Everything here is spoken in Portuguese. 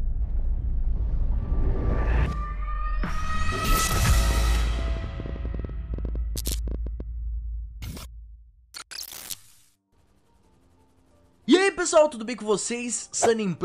E aí pessoal, tudo bem com vocês? Sunimplec